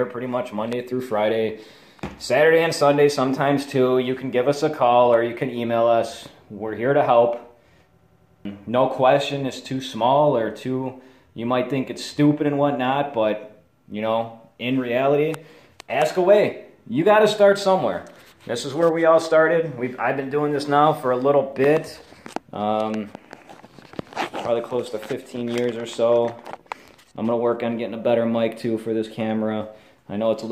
pretty much Monday through Friday. Saturday and Sunday sometimes too. You can give us a call or you can email us. We're here to help. no question is too small or too, you might think it's stupid and whatnot, but you know, in reality, ask away. You got to start somewhere. This is where we all started. We've, I've been doing this now for a little bit, um, probably close to 15 years or so. I'm going to work on getting a better mic too for this camera. I know it's a